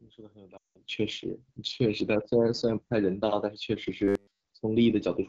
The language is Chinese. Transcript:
你说的很有道确实，确实，但虽然虽然不太人道，但是确实是从利益的角度出